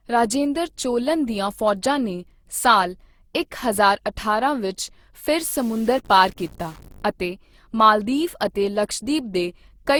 ਰਾਜੇਂਦਰ ਚੋਲਨ ਦੀਆਂ ਫੌਜਾਂ ਨੇ ਸਾਲ ਇੱਕ ਹਜ਼ਾਰ ਅਠਾਰਾਂ ਵਿੱਚ ਫਿਰ ਸਮੁੰਦਰ ਪਾਰ ਕੀਤਾ ਅਤੇ ਮਾਲਦੀਵ ਅਤੇ ਲਕਸ਼ਦੀਪ ਦੇ ਕਈ